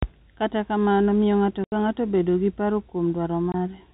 Kata kamano, miyo ng’ato ka ng’ato bedo gi paro kuom dwaro mare .